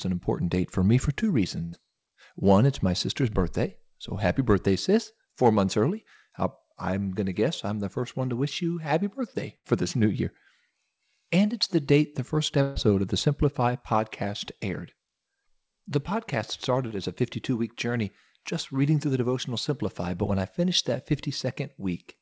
an important date for me for two reasons. One, it's my sister's birthday. So happy birthday, sis, four months early. i am going to guess I'm the first one to wish you happy birthday for this new year. And it's the date the first episode of the Simplify podcast aired. The podcast started as a 52 week journey, just reading through the devotional Simplify, but when I finished that 52nd week,